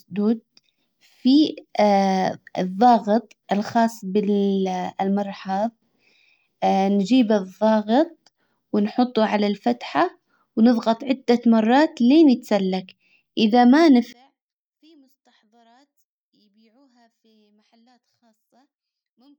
مسدود في الظاغط الخاص المرحاظ نجيب الظاغط ونحطه على الفتحة ونضغط عدة مرات لين يتسلك اذا ما نفع في مستحظرات يبيعوها في محلات خاصة ممكن